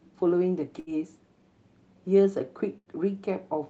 following the case here's a quick recap of